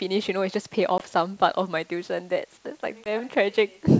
finish you know it's just pay off some part of my tuition that like damn tragic